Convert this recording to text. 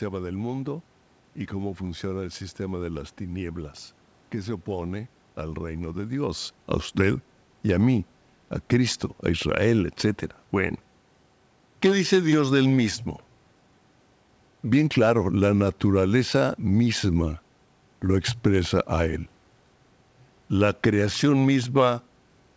del mundo y cómo funciona el sistema de las tinieblas, que se opone al reino de Dios, a usted y a mí, a Cristo, a Israel, etc. Bueno, ¿qué dice Dios del mismo? Bien claro, la naturaleza misma lo expresa a Él. La creación misma